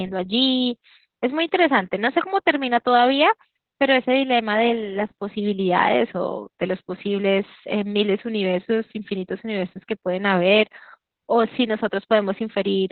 allí. Es muy interesante. No sé cómo termina todavía, pero ese dilema de las posibilidades o de los posibles eh, miles universos, infinitos universos que pueden haber, o si nosotros podemos inferir,